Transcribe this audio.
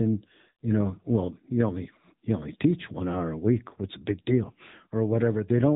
in, you know, well, you only you only teach one hour a week. What's a big deal? Or whatever. They don't